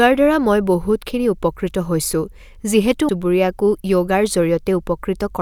দ্বাৰা মই বহুত খিনি উপকৃত হৈছোঁ যিহেতু ওচৰ-চুবুৰীয়াকো য়ৌগাৰ জৰিয়তে উপকৃত